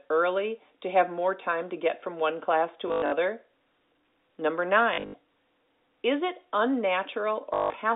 early to have more time to get from one class to another? Number nine, is it unnatural or